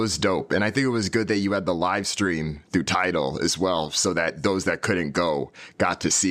was dope. And I think it was good that you had the live stream through Tidal as well, so that those that couldn't go got to see